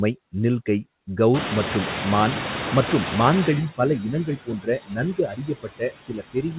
நில்கை, கௌர் மற்றும் மான் மற்றும் மான்களின் பல இனங்கள் போன்ற நன்கு அறியப்பட்ட சில பெரிய